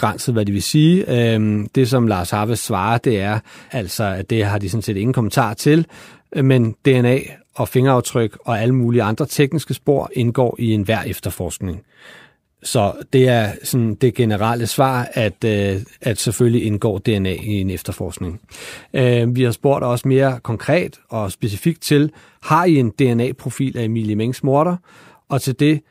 begrænset, hvad det vil sige. Øh, det, som Lars Harves svarer, det er altså, at det har de sådan set ingen kommentar til, øh, men DNA og fingeraftryk og alle mulige andre tekniske spor indgår i enhver efterforskning. Så det er sådan det generelle svar, at, øh, at selvfølgelig indgår DNA i en efterforskning. Øh, vi har spurgt også mere konkret og specifikt til, har I en DNA-profil af Emilie Mengs morter? Og til det